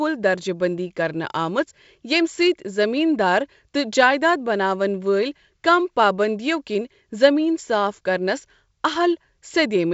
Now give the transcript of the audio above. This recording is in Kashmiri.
کُل درجہِ بٔنٛدی کرنہٕ آمٕژ ییٚمہِ سۭتۍ زٔمیٖن دار تہ ٕ جایداد بناون وٲلۍ کم پابندیو كِنہِ زمیٖن صاف کرنس اہل سیٚدیمٕتۍ